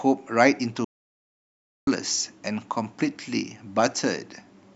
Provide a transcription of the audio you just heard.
hope right into topless and completely buttered